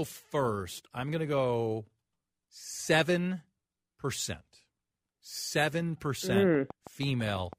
first. I'm going to go seven percent. Seven percent mm. female